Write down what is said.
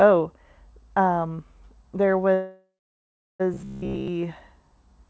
Oh, um, there was the